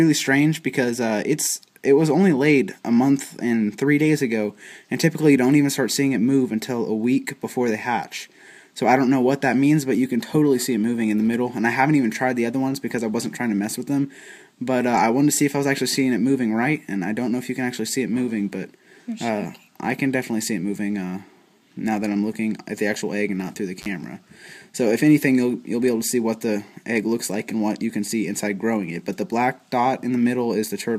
really strange because uh, it's it was only laid a month and three days ago, and typically you don't even start seeing it move until a week before they hatch. So I don't know what that means, but you can totally see it moving in the middle. And I haven't even tried the other ones because I wasn't trying to mess with them. But uh, I wanted to see if I was actually seeing it moving right, and I don't know if you can actually see it moving, but uh, I can definitely see it moving uh, now that I'm looking at the actual egg and not through the camera. So if anything, you'll you'll be able to see what the egg looks like and what you can see inside growing it. But the black dot in the middle is the turtle,